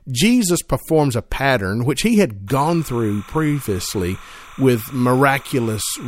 Jesus performs a pattern which he had gone through previously with miraculous